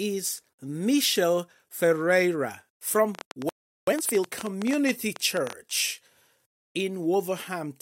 is Michelle Ferreira from Wednesfield Community Church in Wolverhampton,